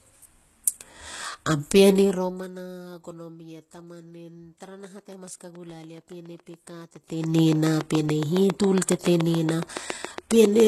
a pien i romana gono meya tamanen. tara naha te masaka gulalia. pien e pika tetenena ne hitul tetene na pien e